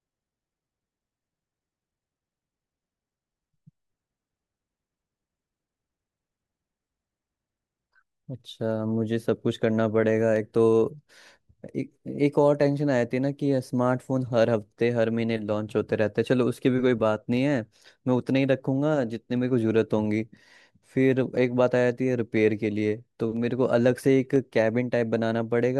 अच्छा मुझे सब कुछ करना पड़ेगा एक तो एक, एक और टेंशन आ जाती है ना कि स्मार्टफोन हर हफ्ते हर महीने लॉन्च होते रहते हैं चलो उसकी भी कोई बात नहीं है मैं उतने ही रखूंगा जितने मेरे को जरूरत होंगी फिर एक बात आ जाती है रिपेयर के लिए तो मेरे को अलग से एक कैबिन टाइप बनाना पड़ेगा